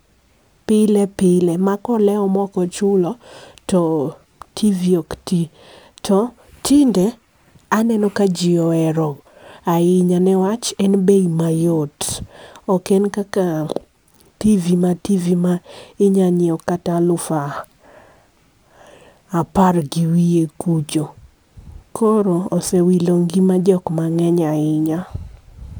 pile pile ma ko lewo ma ok ochulo to tivi ok ti. Ti tinde aneno ka ji ohero ainya nikech en bei ma yot ok en kaka tivi ma tivi ma inyalo ngiewo kata luf apar gi wiye kucho. koro osewilo ngima jok mangeny ainya.